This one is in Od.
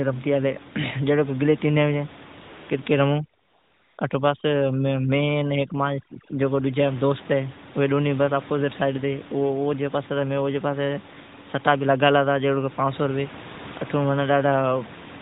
مانجی دوست ھتی امین ڈونی اپوزٹ سائیڈ ھتی ائین سٹا بھی لگالا ھتا پانچ سئو روپئی۔ ڈاڈھا